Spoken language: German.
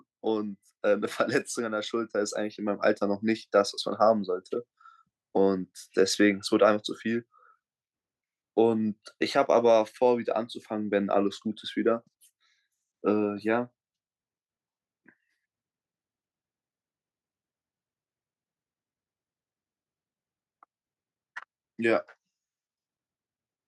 und äh, eine Verletzung an der Schulter ist eigentlich in meinem Alter noch nicht das, was man haben sollte. Und deswegen, es wurde einfach zu viel. Und ich habe aber vor, wieder anzufangen, wenn alles gut ist wieder. Äh, ja, ja,